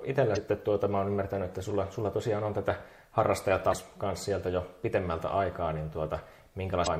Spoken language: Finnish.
itsellä sitten, tuota, mä oon ymmärtänyt, että sulla, sulla tosiaan on tätä harrastajataustaa kans, kans sieltä jo pitemmältä aikaa, niin tuota, minkälaisia vempaimia